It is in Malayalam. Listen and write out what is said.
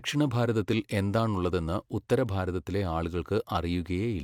ദക്ഷിണഭാരതത്തിൽ എന്താണുള്ളതെന്ന് ഉത്തരഭാരതത്തിലെ ആളുകൾക്ക് അറിയുകയേ ഇല്ല.